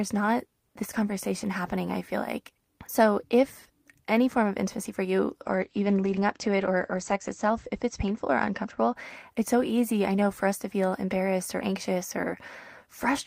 not this conversation happening, I feel like. So if any form of intimacy for you or even leading up to it or, or sex itself, if it's painful or uncomfortable, it's so easy, I know, for us to feel embarrassed or anxious or